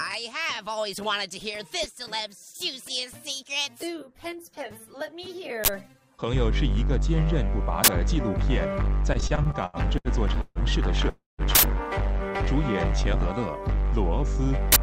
I have always wanted to hear this celeb's juiciest secrets. o o pence pence, let me hear. 朋友是一个坚韧不拔的纪录片，在香港这座城市的设置。主演钱德勒、罗斯、